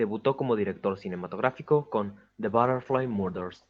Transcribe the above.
debutó como director cinematográfico con "The Butterfly Murders".